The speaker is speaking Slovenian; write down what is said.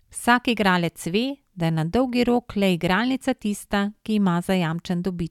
Vsak igralec ve, da je na dolgi rok le igralnica tista, ki ima zajamčen